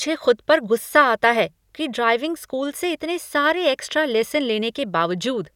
खुद पर गुस्सा आता है कि ड्राइविंग स्कूल से इतने सारे एक्स्ट्रा लेसन लेने के बावजूद